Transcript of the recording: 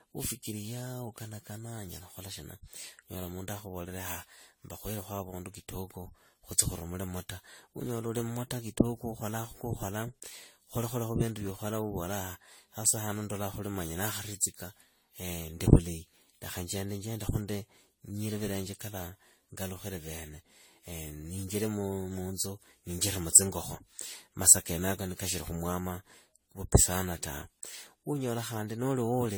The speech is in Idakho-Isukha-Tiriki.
Ufikiria ukanakana nyala khola shina. Unyola mundu akhuvolele ah, hamba khuhilekhu avundu kitoko khutsi khurumule muta. Unyola uli muta kitoko ukholakhu kuukhola ukholekholekhu vindu vyukhola uvola ah, sasa hanu ndola khuli ndaakharitsika ndi vulahi. Lekha njendenjendekhu ndi nyile vilenje kalaha ngalukhile vene. Ndiinjire munzu ndiinjire mutsingokho masa kenako nikashili khumwamwa vupi sana tawe. Unyola khandi nuuli wuuli